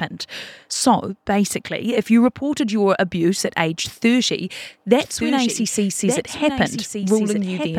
happened. So basically, if you reported your abuse at age 30, that's when ACC says it happened, ruling you then